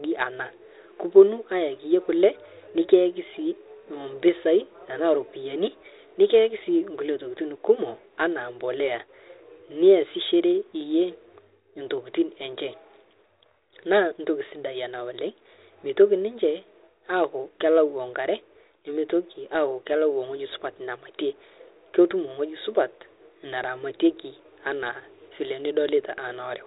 ana. Kopoonu ayaaki iyee kulee nikiaki sii mpisai tana ropiani. Nikiyaaki sii nkulee tookitin kumook ana mbolea niasishore iyee ntokitin enchee. Naa ntokii sidai ana oleng meitooki ninchee aaku keelau onkaare , nimeetoki aaku kelau ng'oji supaat naimatee. Kotuum ng'oji supaat naramatieki ana file nidolita ana aare.